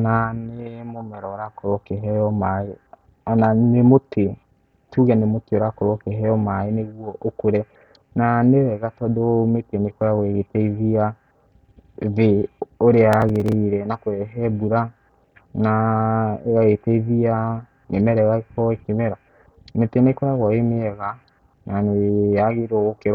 nĩ mũmera ukĩheo maĩ ona ni muti, tuge ni mũti urakorwo ukĩheo maĩ nĩguo ũkũre, na nĩ wega tondũ mĩtĩ nĩ ĩkoragwo ĩgĩteithia thee ũrĩa yagĩirĩire na kũrehe mbura na ĩgageteithia mĩmera gũkorwo ĩkĩmera, mĩtĩ nĩ ĩkoragwo e mĩega na ni yagĩrĩirwo